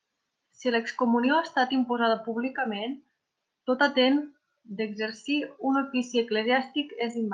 Si l'excomunió ha estat imposada públicament, tot atent d'exercir un ofici eclesiàstic és